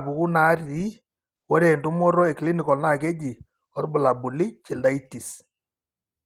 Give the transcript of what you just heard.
inaapuku naatii, ore entumoto eclinical naa keji orbulabuli Chilaiditi's..